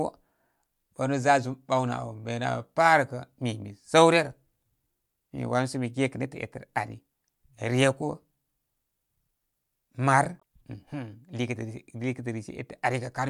koo. Wanu za zum ɓawnə áw mene áw pa rə kə mi kə mi səw ryə rə. Mikə wanu sə migekə nétə etər ari. Rye koo, maar, nihin. Liikətə rishe etər ari kə karmi